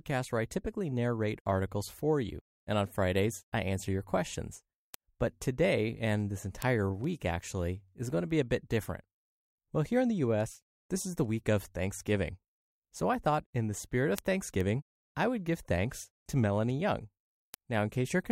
podcast where I typically narrate articles for you, and on Fridays, I answer your questions. But today, and this entire week actually, is going to be a bit different. Well, here in the US, this is the week of Thanksgiving. So I thought, in the spirit of Thanksgiving, I would give thanks to Melanie Young. Now, in case you're